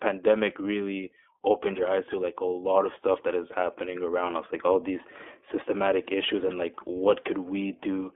pandemic really opened your eyes to like a lot of stuff that is happening around us, like all these systematic issues and like what could we do